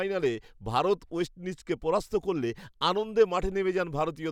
ফাইনালে ভারত ওয়েস্ট ইণ্ডিজকে পরাস্ত করলে আনন্দে মাঠে নেমে যান ভারতীয়